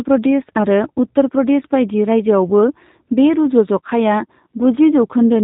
प्रदेश आरो उत्तर प्रदेश बायदि रायजोआवबो बे रुजुज'खाया गुजि जौखोन्दोनि